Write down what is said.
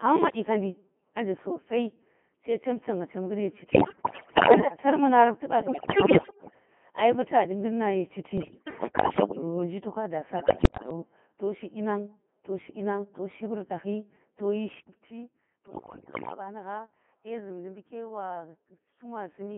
hang madyi kaa ndi aa nje sosai sai chem ching gha chem ngut ye chiti, aa dasar mana rapti barem ea chem nusu ai mbu ta di ngut na ye chiti kashoga yor wonji toka daasa rapti baaro to shi dyi nang to shi dyinang to shi dyir nang to ship rudakhi to yi shipti, to kodma maa ba nu gha dye zumndi mbuke wa- tun wa zumi